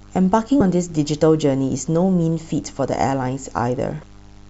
embarking on this digital journey is no mean feat for airlines either